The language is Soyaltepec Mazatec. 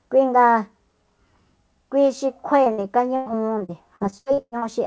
kui nga kui xi kjuaende kañujunde ja s'ui nñu xi'a